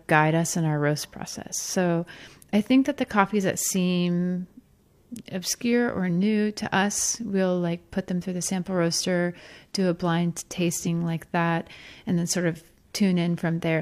guide us in our roast process. So I think that the coffees that seem obscure or new to us, we'll like put them through the sample roaster, do a blind tasting like that, and then sort of tune in from there.